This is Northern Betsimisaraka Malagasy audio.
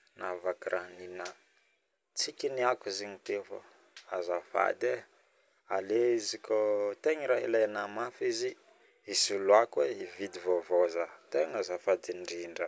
nahavaky raha nina tsy kiniako izogny teo fao azafady e aleo izy koa tagna raha ilaina mafy izy hisoloako ividy vaovao zaho tegna azafady ndrindra